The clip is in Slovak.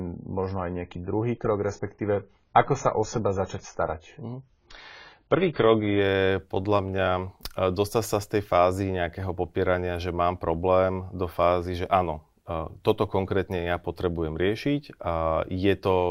ten možno aj nejaký druhý krok, respektíve ako sa o seba začať starať? Uh-huh. Prvý krok je podľa mňa e, dostať sa z tej fázy nejakého popierania, že mám problém, do fázy, že áno, toto konkrétne ja potrebujem riešiť a je to